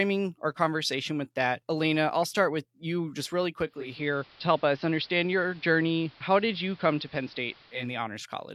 framing our conversation with that, Elena, I'll start with you just really quickly here to help us understand your journey. How did you come to Penn State and the Honors College?